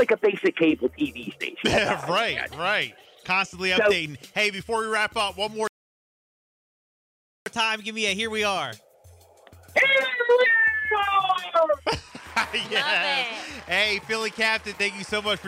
like a basic cable TV station. Yeah, right, right. Constantly updating. So, hey, before we wrap up, one more time, give me a here we are. Here we are. Yeah. Hey, Philly Captain, thank you so much for